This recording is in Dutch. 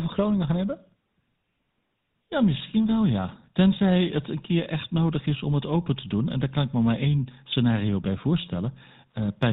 Groningen gaan hebben? Ja, misschien wel ja. Tenzij het een keer echt nodig is om het open te doen. En daar kan ik me maar één scenario bij voorstellen. Eh,